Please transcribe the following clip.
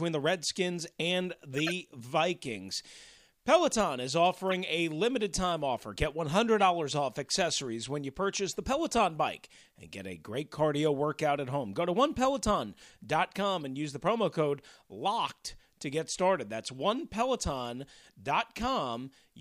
the Redskins and the Vikings. Peloton is offering a limited time offer. Get $100 off accessories when you purchase the Peloton bike and get a great cardio workout at home. Go to onepeloton.com and use the promo code LOCKED to get started. That's onepeloton.com.